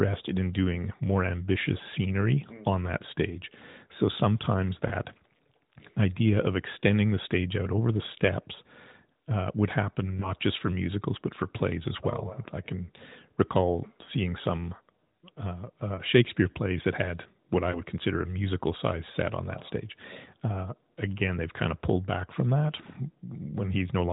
interested in doing more ambitious scenery mm. on that stage. So sometimes that idea of extending the stage out over the steps uh, would happen not just for musicals but for plays as oh, well. Oh, wow. I can recall seeing some uh, uh, Shakespeare plays that had what I consider a musical size set on that stage. Uh, again, they've kind of pulled back from that when he's no